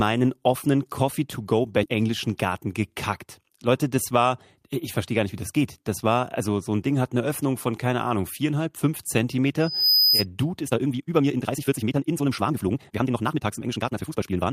meinen offenen Coffee-to-go-Becher englischen Garten gekackt. Leute, das war ich verstehe gar nicht, wie das geht. Das war, also so ein Ding hat eine Öffnung von, keine Ahnung, viereinhalb, fünf Zentimeter. Der Dude ist da irgendwie über mir in 30, 40 Metern in so einem Schwarm geflogen. Wir haben den noch nachmittags im englischen Garten, als wir Fußball spielen waren,